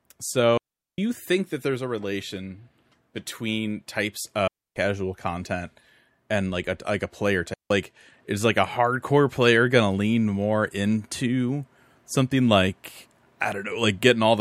so, you think that there's a relation between types of casual content and like a like a player type? Like, is like a hardcore player gonna lean more into something like I don't know, like getting all